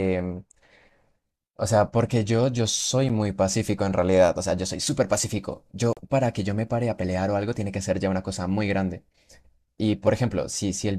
que, mm, o sea, porque yo, yo soy muy pacífico en realidad, o sea, yo soy súper pacífico. Yo, para que yo me pare a pelear o algo, tiene que ser ya una cosa muy grande. Y por ejemplo, si, si el